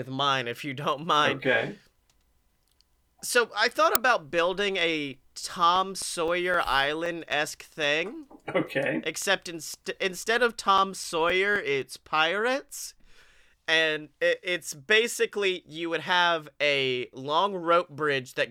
with mine, if you don't mind. Okay. So I thought about building a Tom Sawyer Island esque thing. Okay. Except inst- instead of Tom Sawyer, it's pirates. And it's basically you would have a long rope bridge that